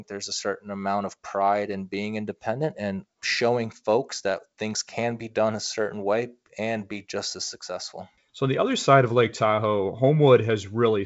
there's a certain amount of pride in being independent and showing folks that things can be done a certain way and be just as successful. So on the other side of Lake Tahoe, Homewood has really